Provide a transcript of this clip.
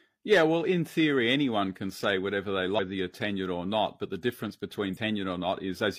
Yeah, well, in theory, anyone can say whatever they whether you're tenured or not. But the difference between tenured or not is, as